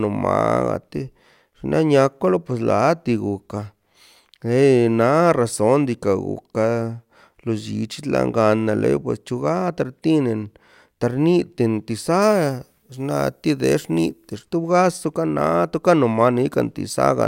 ekanoma a ti giania kolo pues látigokaꞌ e la razon diikaꞌ gokan pues ichlan gandale pues chugan gartinen tarniten tizáa snatidex xnited to baso kanan tokanomani katisagana